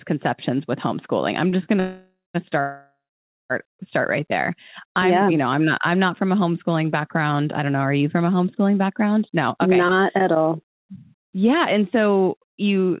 misconceptions with homeschooling i'm just going to start start right there i'm yeah. you know i'm not i'm not from a homeschooling background i don't know are you from a homeschooling background no okay not at all yeah. And so you